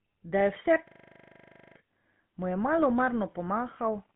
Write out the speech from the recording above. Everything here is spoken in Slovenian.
da je vse mu je malomarno pomahal,